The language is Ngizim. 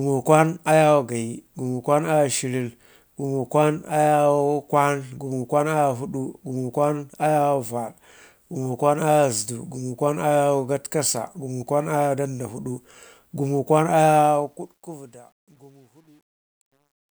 gumu kwan ayawo gayi, gumu kwan ayawo shirin, gumu kwan ayawo kwan, kumu kwan ayawo vad, gumu kwan ayawo zudu, gumu kwan ayawo gatkasa, gumu kwan ayawo danda fudu, gumu kwan ayawo kutkuvida, gumu fudu, gumu fudu